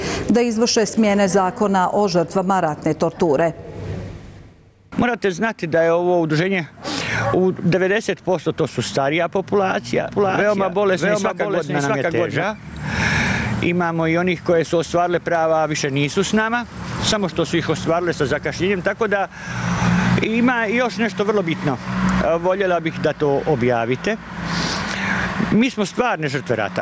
da izvrše smjene zakona o žrtvama ratne torture. Morate znati da je ovo Udruženje u 90% to su starija populacija, veoma bolesna i svaka godina nam je teža. Imamo i onih koje su ostvarile prava, a više nisu s nama, samo što su ih ostvarile sa zakašljenjem, tako da ima još nešto vrlo bitno. Voljela bih da to objavite. Mi smo stvarne žrtve rata